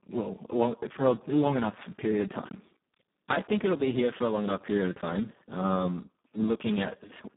well long, for a long enough period of time? I think it'll be here for a long enough period of time. Um, looking at